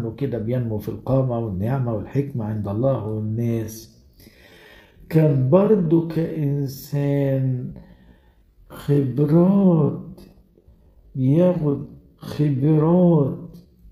كده بينمو في القامة والنعمة والحكمة عند الله والناس كان برضه كإنسان خبرات بياخد خبرات